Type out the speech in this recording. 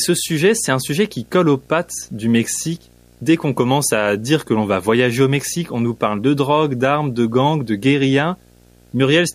ce sujet c'est un sujet qui colle aux pattes du Mexique. Dès qu'on commence à dire que l'on va voyager au Mexique, on nous parle de drogue, d'armes, de gangs, de guérillas. Muriel, s'il